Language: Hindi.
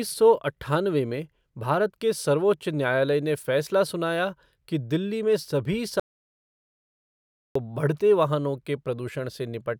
सौ अट्ठानवे में, भारत के सर्वोच्च न्यायालय ने फैसला सुनाया कि दिल्ली में सभी को बढ़ते वाहनों के प्रदूषण से निपटने